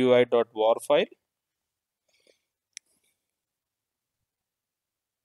file